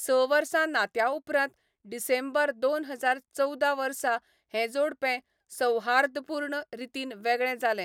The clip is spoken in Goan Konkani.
स वर्सां नात्या उपरांत डिसेंबर दोन हजार चवदा वर्सा हे जोडपें सौहार्दपूर्ण रितीन वेगळें जालें.